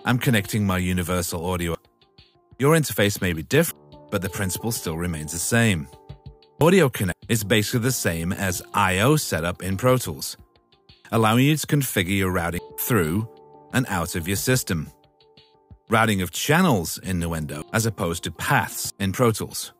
I'm connecting my Universal Audio Your interface may be different, but the principle still remains the same. audio connections is basically the same as I.O. setup in Pro Tools, allowing you to configure your routing through, and out of your system. Routing of channels in Nuendo, as opposed to paths in Pro Tools.